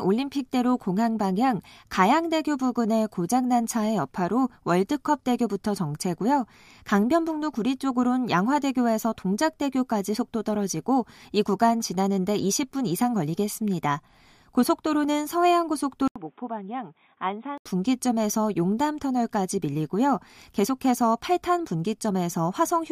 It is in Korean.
올림픽대로 공항 방향 가양대교 부근의 고장난 차의 여파로 월드컵 대교부터 정체고요. 강변북로 구리 쪽으론 양화대교에서 동작대교까지 속도 떨어지고 이 구간 지나는데 20분 이상 걸리겠습니다. 고속도로는 서해안고속도로 목포 방향 안산 분기점에서 용담 터널까지 밀리고요. 계속해서 팔탄 분기점에서 화성